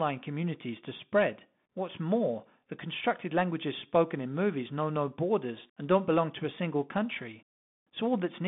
communities to spread. What's more, the constructed languages spoken in movies know no borders and don't belong to a single country. So all that's